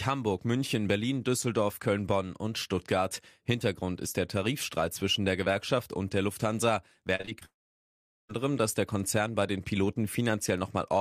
Hamburg, München, Berlin, Düsseldorf, Köln, Bonn und Stuttgart. Hintergrund ist der Tarifstreit zwischen der Gewerkschaft und der Lufthansa. Verdi anderem, dass der Konzern bei den Piloten finanziell nochmal